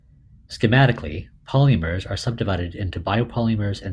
Schematically polymers are subdivided into biopolymers and